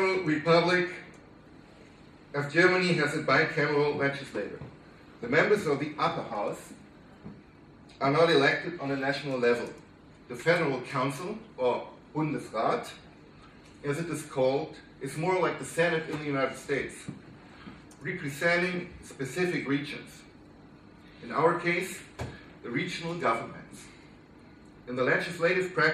Republic as Germany has a bicameral legislature. The members of the upper house are not elected on a national level. The Federal Council, or Bundesrat, as it is called, is more like the Senate in the United States, representing specific regions. In our case, the regional governments. In the legislative